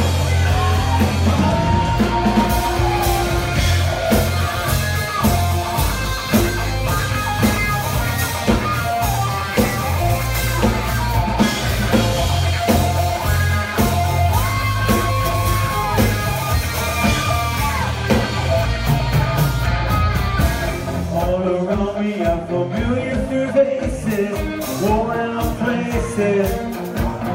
places, warm places